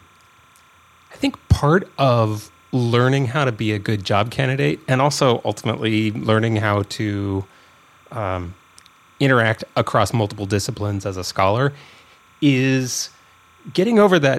I think part of learning how to be a good job candidate, and also ultimately learning how to um, interact across multiple disciplines as a scholar, is getting over that